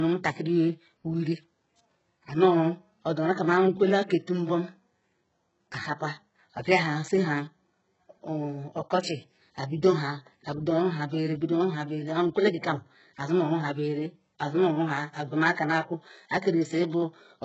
omutokiri wuri, anoru, odogara arukwole ke turbom ahapua biaha si ha okochi abidoha bidoruha bidoruha bebere bidoruha bebere arukwole ke kam azinoruha bebere azinoruha aqweme aka naku nha kanesi bu